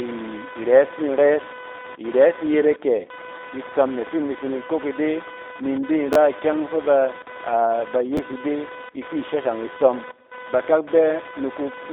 i-res fiin rɛs. Irɛs e yet akɛ? Itsↄm ne fi imi tsi ni in kok ide ni in bi in ra ikyɛng fɛ ba a-ba yes ide ifi shashang itsↄm bakak bɛ ni kub-niku